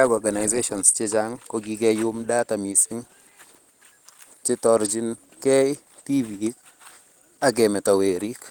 ak organisations che chang' ko kikeyuum data missing cheitorjingei tibiik ak kemeto werik